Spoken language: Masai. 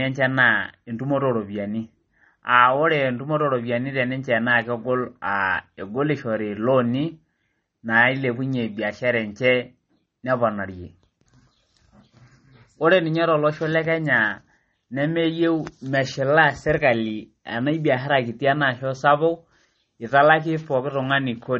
enchan naa entumoto oropiyiani. Ore entumoto oropiyiani teninche na kegol sh egol ishori iloni, nailepunye biashara enche neponarie. Ore ninye tolosho le Kenya, nemeyieu meshilaa sirkali ena kabiashara kiti ena kesapuk, italaki pooki tung'ani kodi.